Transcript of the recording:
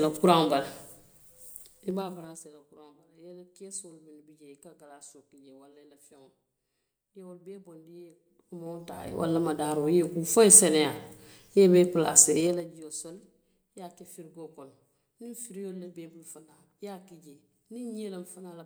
la kuraŋo bala, i be a baransee la kuraŋo bala, i ye i la keesoo miŋ bi jee i ka kalaasoo ki jee walla i la feŋolu, i ye wolu bee bondi i ye omoo taa walla madaaroo i ye i kuu fo i ye seneyaa, i ye i bee palaasee i ye i la jio sooli, i ye a ke firikoo kono niŋ furiyoolu le be i bulu fanaŋ, i ye a ke jee, niŋ ñee loŋ fanaŋ a la